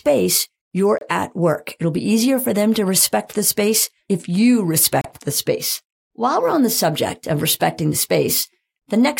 space, you're at work. It'll be easier for them to respect the space if you respect the space. While we're on the subject of respecting the space, the next